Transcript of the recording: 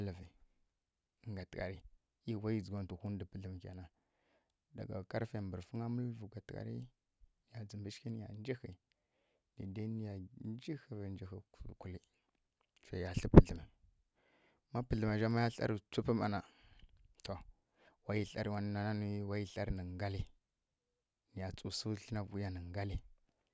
mǝllǝvi nga tǝghari e wayirǝ dzǝgha ntǝ pǝdlǝm kenan fa daga wa karfe mbǝrfingya mǝllǝvi kwa tǝghari niya dzǝmbǝ chǝghi niya njihi dede niya njihivǝ njihǝ kukkǝli zje ya tlǝ pǝdlǝm ma pǝdlǝma zja maya tlarǝ wtsup mana to wayi tleri nǝ ngali niya tsu sǝ tlena vughǝya nǝ ngali